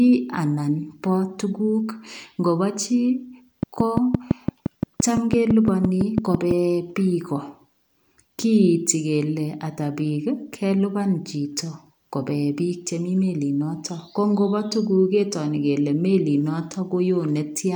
anan bo tuguuk ingo bo chii ko cham kelepanii kopee biik ko kiiti kele ata biik ii kelupjaan chitoo kobeen biik che Mii meliit notoon ko ngo bo biik ketoo kole meliit notoon konyoo ne tyaan.